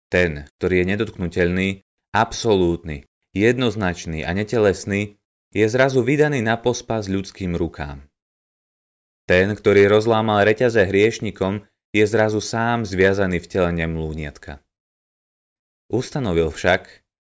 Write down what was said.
Ten, ktorý je nedotknutelný, absolútny, jednoznačný a netelesný, je zrazu vydaný na pospas ľudským rukám. Ten, ktorý rozlámal reťaze hriešnikom, je zrazu sám zviazaný v telene nemluvniatka. Ustanovil však,